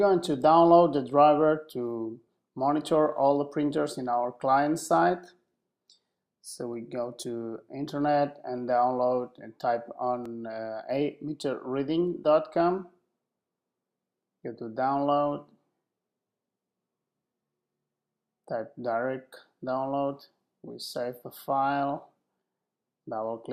going to download the driver to monitor all the printers in our client site. So we go to internet and download and type on uh, meterreading.com. Go to download, type direct download, we save the file, double click